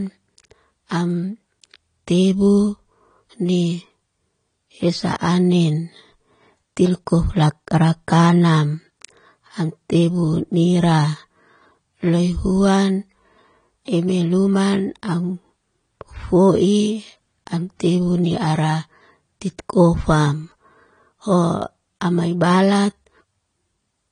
amteibu ni esa anin tilkuflak rakanam amteibunira. Lei huan eme luman amfoi, amteibu ni ara titkofam. Ho amay balat,